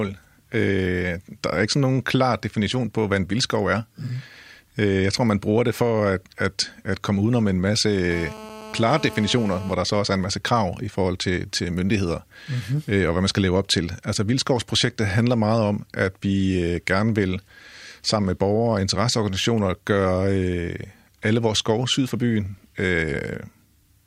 Øh, der er ikke sådan nogen klar definition på, hvad en vildskov er. Mm. Øh, jeg tror, man bruger det for at, at, at komme udenom en masse klare definitioner, hvor der så også er en masse krav i forhold til, til myndigheder, mm-hmm. øh, og hvad man skal leve op til. Altså Vildskovsprojektet handler meget om, at vi øh, gerne vil sammen med borgere og interesseorganisationer gøre øh, alle vores skove syd for byen øh,